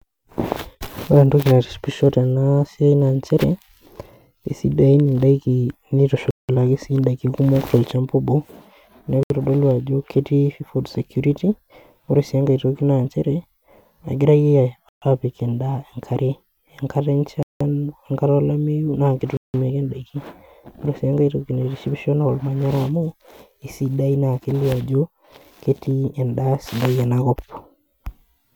Ore entoki naitishipisho tenabae na nchere esidain indakini nitushulaki si ndakin kumok tolchamba obo nekitodolu ajo ketii food security ore si enkae toki na nchere egirai apik endaa enkare enkata enchan we enkata olameyu na ketumi ake ndakin ore aitoki naitishipisho na ormanyara amu aisidai na kelio ajo ketii endaa sidai enakop.